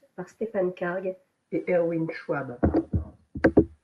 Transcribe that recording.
par Stefan Karge et Erwin Schwab.